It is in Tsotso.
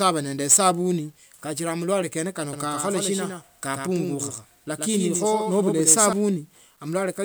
osaba nende esabuni kachila malwale kano kakhola shina kapungukha lakini kho nebula esabuni amalalwe kali